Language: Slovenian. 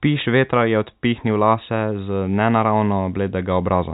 Piš vetra je odpihnil lase z nenaravno bledega obraza.